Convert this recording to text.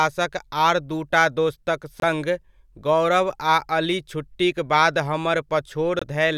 क्लासक आर दू टा दोस्तक सङ्ग गौरव आ अली छुट्टीक बाद हमर पछोड़ धए